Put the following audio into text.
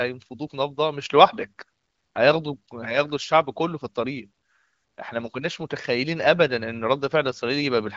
هينفضوك نفضه مش لوحدك هياخدوا هياخدوا الشعب كله في الطريق احنا ما كناش متخيلين ابدا ان رد فعل اسرائيل يبقى